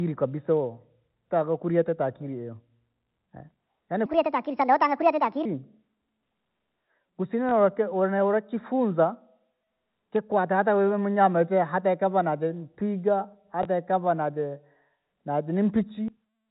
kabisa uhu taga ukurye yatitee akiri yaani kuri yatitee akiri sana dotanga kuri ateta akiri. Kusina wote wonewulekire kiifunza, ti watite wele nimunyama jia hatakama na je twiga atakama na je najaa mpichi.